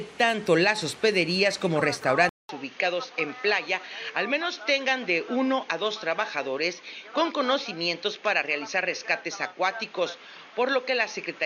tanto las hospederías como restaurantes ubicados en playa al menos tengan de uno a dos trabajadores con conocimientos para realizar rescates acuáticos, por lo que la Secretaría